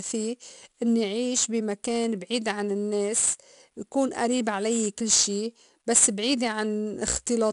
في إنّي عيش بي مكان بعيد عن النّاس يكون قريب علي كل شي بس بعيدة عن اختلاطات